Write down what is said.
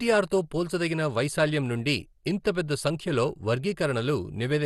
PTR తో పోల్చదగిన వైశాల్యం నుండి ఇంత పెద్ద సంఖ్యలో వర్గీకరణలు